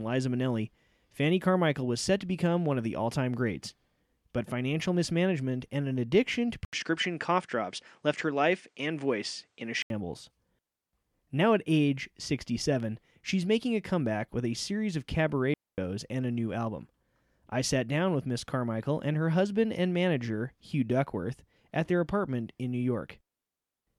liza minnelli Fanny Carmichael was set to become one of the all time greats. But financial mismanagement and an addiction to prescription cough drops left her life and voice in a shambles. Now at age 67, she's making a comeback with a series of cabaret shows and a new album. I sat down with Miss Carmichael and her husband and manager, Hugh Duckworth, at their apartment in New York.